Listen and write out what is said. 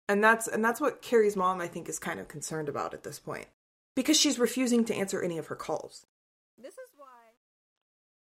And that's and that's what Carrie's mom I think is kind of concerned about at this point. Because she's refusing to answer any of her calls. This is why with all of your